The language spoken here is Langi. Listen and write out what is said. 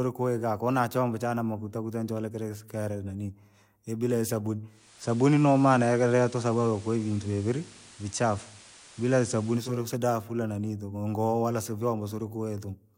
kuega konachombo cha na makuta kuna njolekele isikela nanii. Ibila ya sabuni, sabuni nomana yakalia tosa kweivinti ivii, vichafu, bila sabuni soulesidafu fula nanii tuku ngoo wala si vyombo sulukuwetu.